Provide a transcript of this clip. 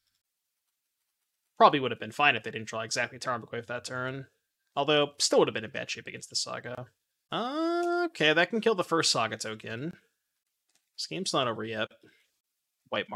Probably would have been fine if they didn't draw exactly Tarmogoyf that turn. Although, still would have been in bad shape against the Saga. Uh, okay, that can kill the first Saga token. This game's not over yet. White